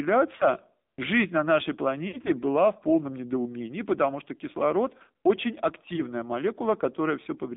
выделяться, жизнь на нашей планете была в полном недоумении, потому что кислород очень активная молекула, которая все